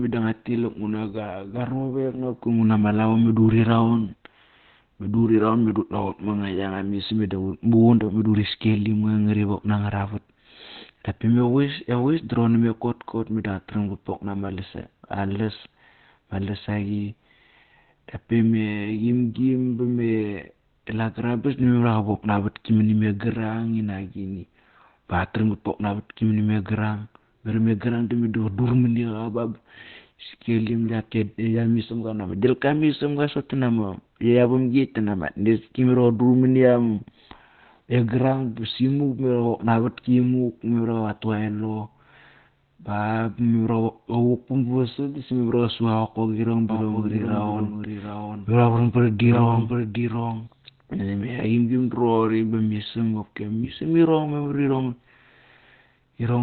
damoido ngua tilak nguna gua rivek. Noqopki nguna ma lavo mada uri raun. Mada uri raun, mada ut naqat manga, yanga ma isam, mada ut muqun, mada uri skelim nga ngari wok nangravat. Dap eme quis, equis da rhoqor na me kotkot mada qatram qat pok nama lasa, aa las aa lasaqi. Dap e me qimgim ba me lagrabas da mara a qa wok naa avatki mani me grang inak agini, bo qatram qat pok naa vatki mani me grang, varam me grang dame da qa dur mani qa ba ba ngi skelim iayak e grang yak ama ismga, nama gilka ma ismga sop nak ama ekt avamgi diama qatneski rhoqor dur mani ak-e grang ba simuk ba qa wok naa valki muk, mamar ive qatu elo ba ba memar ive qavuk pam ba vasat disi memar ive qusu aa qokoqirong birong ngari raun, memar ive varvar damirong, dame qimgim da roqori, bama ism qopki ama ismirong memar ivirong, irong